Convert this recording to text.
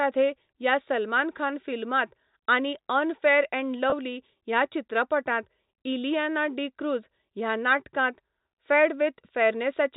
राधे ह्या सलमान खान फिल्मांत आनी अनफेयर अँड लव्हली ह्या चित्रपटांत इलियाना डी क्रूझ ह्या नाटकांत फॅड विथ फेयरनेसाचेर